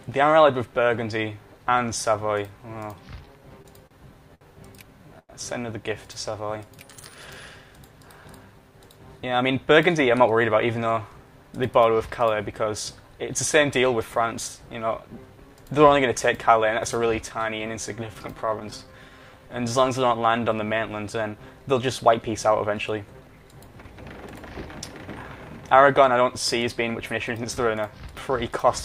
they are allied with Burgundy and Savoy. Well, send another gift to Savoy. Yeah, I mean Burgundy I'm not worried about even though they border with Calais because it's the same deal with France. You know, they're only going to take Calais, and that's a really tiny and insignificant province. And as long as they don't land on the mainland, then they'll just white peace out eventually. Aragon, I don't see as being much of an issue since they're in a pretty costly